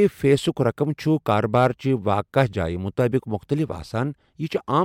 فیٖسٕٗك رَقم چھٗ کاربار چہِ واقع جایہِ مُطٲبِق مُختٔلِف آسان، یہِ چُھ عام